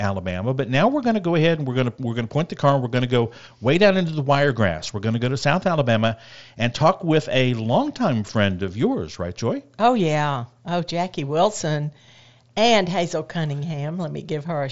Alabama. But now we're going to go ahead and we're going to we're going to point the car. And we're going to go way down into the wiregrass. We're going to go to South Alabama and talk with a longtime friend of yours, right, Joy? Oh yeah, oh Jackie Wilson and Hazel Cunningham. Let me give her a